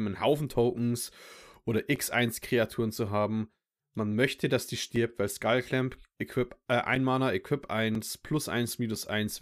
einen Haufen Tokens oder X1-Kreaturen zu haben. Man möchte, dass die stirbt, weil Skullclamp equip, äh, ein Mana, Equip 1, plus 1, minus 1,